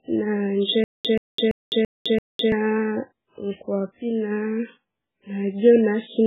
na nchere na nkwapi na najo na